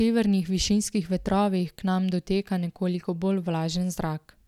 severnih višinskih vetrovih k nam doteka nekoliko bolj vlažen zrak.